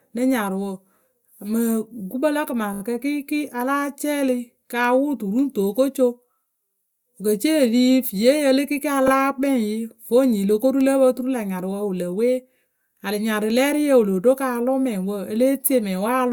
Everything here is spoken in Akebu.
nɨ nyarʊwǝ mǝŋ gukpǝ la kǝmaakǝ kɩɩkɩɩ a láa cɛɛlɩ kɨ a wʊ tu ru ŋ tu o ko co. Wǝ ke ce wǝ ri fiiye yǝ lɨ kɩɩkɩɩ a láa kpɛŋ yǝ vǝ́ nyi lo ko ru lǝ́ǝ pǝ oturu lä nyarʊwǝ wǝ lǝ wee Anyarǝlɛɛrɩye wǝ loo ɖo ka lʊ mɛŋwǝ e le tie mɛŋwe aa